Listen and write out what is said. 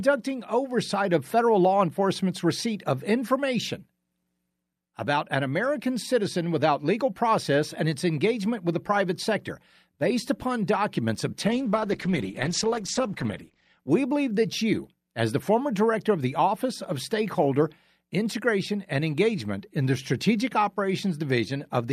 conducting oversight of federal law enforcement's receipt of information about an American citizen without legal process and its engagement with the private sector. Based upon documents obtained by the committee and select subcommittee, we believe that you, as the former director of the Office of Stakeholder Integration and Engagement in the Strategic Operations Division of